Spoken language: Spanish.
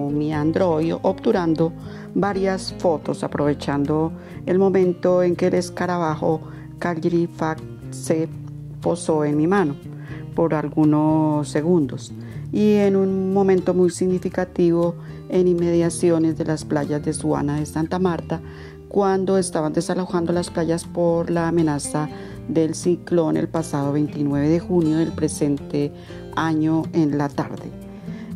Android, obturando varias fotos, aprovechando el momento en que el escarabajo Calgrifac se posó en mi mano por algunos segundos y en un momento muy significativo en inmediaciones de las playas de Suana de Santa Marta cuando estaban desalojando las playas por la amenaza del ciclón el pasado 29 de junio del presente año en la tarde.